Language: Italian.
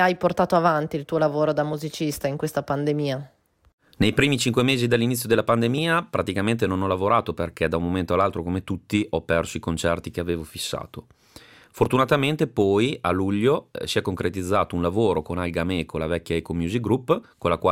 hai portato avanti il tuo lavoro da musicista in questa pandemia? Nei primi cinque mesi dall'inizio della pandemia praticamente non ho lavorato perché da un momento all'altro, come tutti, ho perso i concerti che avevo fissato. Fortunatamente poi a luglio eh, si è concretizzato un lavoro con Algameco, la vecchia Eco Music Group, con la quale